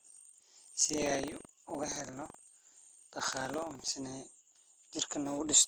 ku ah fiitamiinnada iyo macdanta. Abuurka barbarooniga waxaa laga keenaa mirihiisa, waxaana inta